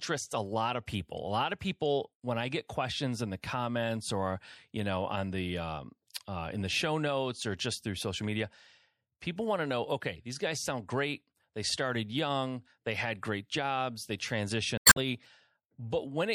interests a lot of people. A lot of people when I get questions in the comments or you know on the um, uh, in the show notes or just through social media, people want to know. Okay, these guys sound great. They started young. They had great jobs. They transitioned smartly. But when